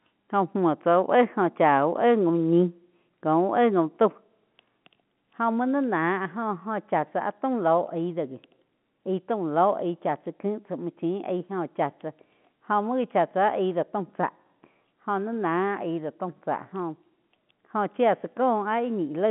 Jó muo tsá úh éh jóh chá uh éh gaum ñih kó uh éh gaum tau oh muo ni náh áh jo óh chá tsá áh taum lo aíg do wi, aí taum lo cha tsá muo chin aí joh chá tsá. Jo muo gá chá tsá áh aig do taum tsá, jo ni náh ai do taum tsá joh jó chía tsá có áh íh ñi